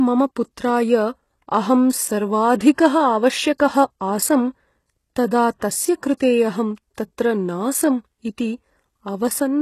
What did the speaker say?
मम पुत्राय अहं सर्वाधिकः आवश्यकः आसं, तदा तस्य कृते अहं तत्र नासम् इति अवसन्नः